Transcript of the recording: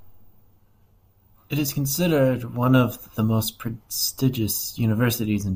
It is considered one of the most prestigious universities in